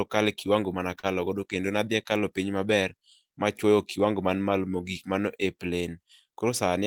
kalo e kiwango mana kalo go kendo ne adhi akalo penj maber machuoyo kiwango man malo mogik, manol A-plain. Koro sani